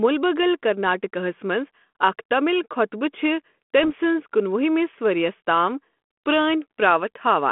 مُلبَگل كرناٹكہٕ ہس منز اكھ تامِل خۄطبہٕ چھ تٔمۍ سٕنز کُنہٕ وُہ ہِمس ورۍیس تام پرٛٲنۍ پراوتھ ہاوان۔